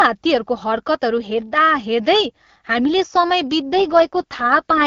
बच्चाहात्तीको हरकतहरू हेर्दाहेर्दै हामीले समय बित्दै गएको थाहा